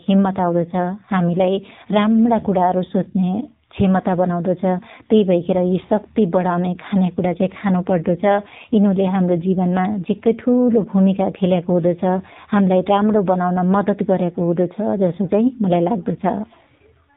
हिम्मत आउदो छ । हामीलाई राम्णा कुणाहरु सोच्न्या क्षेमता बनाउदो छ । त्यई भैखेर यि शक्त्ति बढाउन्या खान्या कुणा चाहि खानु पड्डो छ । यिनुले हाम्रो जीवनमा झिक्कै ठुलो भुमिका खेल्याको हुदो छ । हाम्लाई राम्णो बनाउन मदत गर्याको हुदो छ जसो चाहि मुलाई लाग्दो छ ।